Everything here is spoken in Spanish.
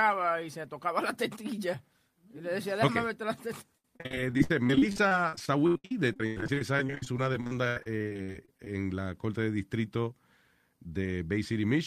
acercaba y se tocaba la tetilla. Y le decía, déjame meter la tetilla. Eh, dice, Melissa Sawicki, de 36 años, hizo una demanda eh, en la Corte de Distrito de Bay City,